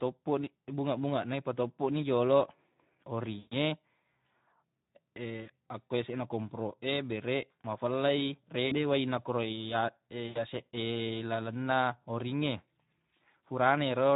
ipatoppoq ni bungeq-bungeq na ipatoppoq ni joloq oringnge akko yaseq na komporoq e bereq mafellai rede wai na koro ya- yaseq e lalenna oringnge furana yero